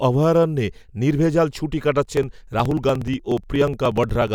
অভয়ারণ্যে নির্ভেজাল ছুটি কাটাচ্ছেন রাহুল গান্ধী ও প্রিয়ঙ্কা বঢরা